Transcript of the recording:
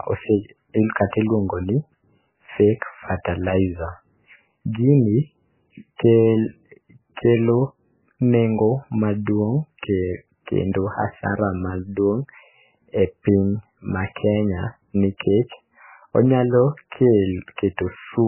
ose el kati luongo ni fake fertilizer. Gini kelo nengo maduong' kendo asara maduong' e piny ma Kenya nikech onyalo kelo keto sum